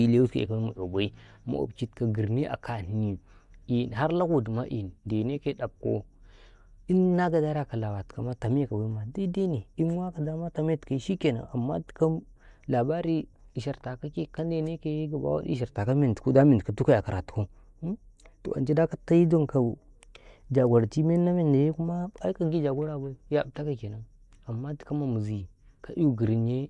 lewi tikaw ekaw memma ƙyawaw bai maƙofchi tikaw girni a kani har lekodima eni ndene kayye dafko inna gadaraka kalawa tikama tameka baima dai-daine inwaka ngamandi tame tikawye shikenan amma dikaw labari ishartakake ka ndenekaye dik ishartakaw mentiku da mendaw tuka gadantako 'yakara tuku umm toh ance daka tai donkaw gaɗi a don na mendawye kuma ai agi don bai ƙyabtaka kenan amma dikawma mizi kai grinye